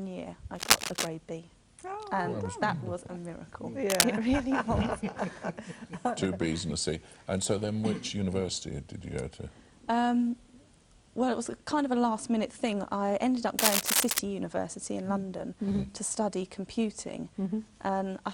year, I got a grade B. Oh, and well, that was a miracle. Yeah. It really was. Two Bs and a C. And so then which university did you go to? Um, well, it was kind of a last minute thing. I ended up going to City University in London mm -hmm. to study computing. Mm -hmm. And I